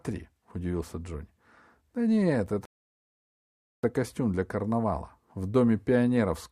— удивился Джонни. «Да нет, это костюм для карнавала. В Доме пионеров